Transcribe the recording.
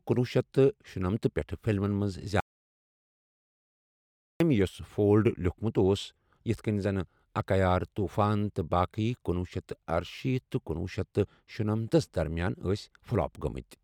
کُنۄہ شیتھ تہٕ شُنمتھس پٮ۪ٹھٕ فلمَن منٛز زِیٛادٕ أمۍ یُس فولڈ لیٚکھوٗمُت اوس، یِتھ کٔنۍ زَنہٕ عکایلا، طوفان تہٕ باقی کُنۄہ شیتھ تہٕ ارشیٖتھ تہٕ کُنۄہ شیتھ تہٕ شُنمتھ ہَس درمیان ٲس فلاپ گٔمٕتۍ۔